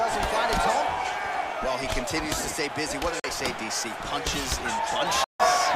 doesn't find its home. Well, he continues to stay busy. What do they say, DC? Punches in bunches?